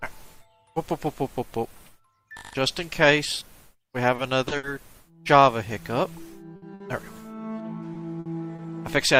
Whoop, whoop, whoop, whoop, Just in case we have another Java hiccup. There we go. I fixed it. I